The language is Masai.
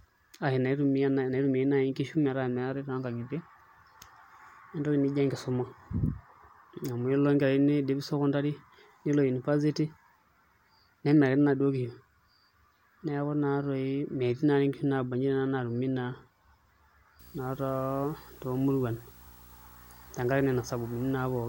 ashu naitumia naai nkishu metaa meetai toonkang'itie naa entoki nijio enkisuma amu eleo enkerai niidim secondary nelo university nemirakini inaduo kishu neeku naatoi metii naa nkishu naaba nijia naatumi naa toomuruan tenkaraki naa nena sababuni pooki